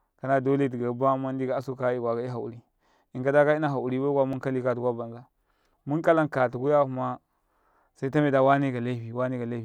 kana dole tikau ba mandika asu kaya I kuwa kaiyai hakuri kada ka ϓina akuri bai kuwa mumkani katukwa banza mun kalan ka tukuya hma se tameda waneka laifi wane ka laifi